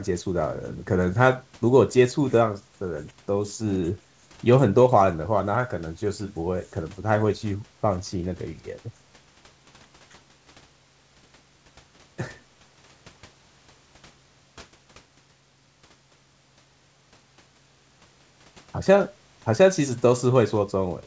接触到的人，可能他如果接触这到的人都是有很多华人的话，那他可能就是不会，可能不太会去放弃那个语言。好像好像其实都是会说中文，